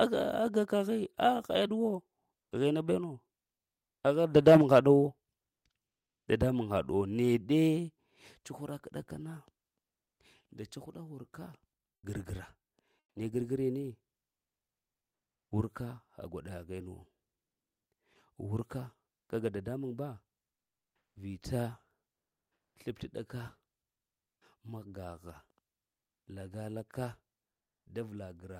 Aga aga kahi a ha yaɗuwo hene bana wo. Aha ɗadambuŋ ha ɗowo, dadambuŋ ha ɗo wo neɗe cuhura k’ ɗakana, nda cuhuna wurka gr-gra. Ne gr-gri ni wurka nagwaɗa henu wo wurka kəg dadambuŋ ba vita slaf sləɗa maghga ha, lagala ka da vla